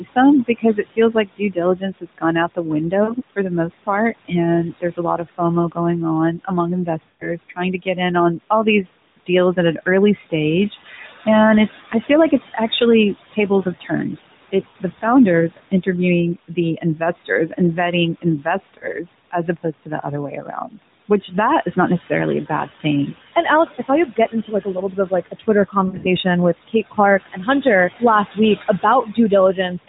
worrisome because it feels like due diligence has gone out the window for the most part and there's a lot of FOMO going on among investors trying to get in on all these deals at an early stage and it's I feel like it's actually tables have turned. It's the founders interviewing the investors and vetting investors as opposed to the other way around which that is not necessarily a bad thing. And Alex, I saw you get into like a little bit of like a Twitter conversation with Kate Clark and Hunter last week about due diligence.